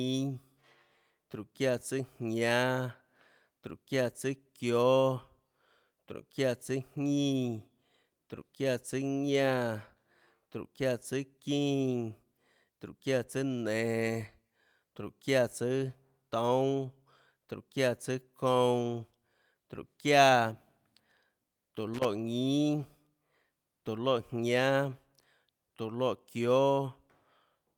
ñínâ. tróhå çiáã tsùâ jñánâ, tróhå çiáã tsùâ çióâ, tróhå çiáã tsùâjñínã, tróhå çiáã tsùâ ñánã. tróhå çiáã tsùâ çínã. tróhå çiáã tsùâ nenå. tróhå çiáã tsùâ toúnâ. tróhå çiáã tsùâ kounã, tróhå çiáã. tóå loè ñínâ, tóå loè jñánâ, tóå loè çióâ.